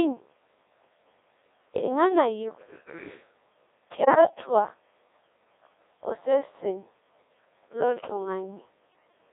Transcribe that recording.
inranganyio tiatua osesen loltungani. naa